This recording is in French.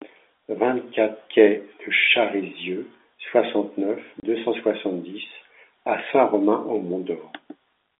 vingt-quatre quai de Charézieux, soixante-neuf, deux cent soixante-dix à Saint-Romain-au-Mont-d'Or